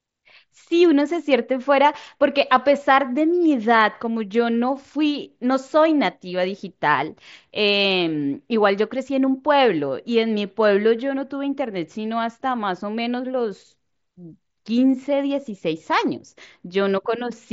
Sí, uno se siente fuera, porque a pesar de mi edad, como yo no fui, no soy nativa digital, em, igual yo crecí en un pueblo y en mi pueblo yo no tuve internet sino hasta más o menos los 15, 16 años. Yo no conocí,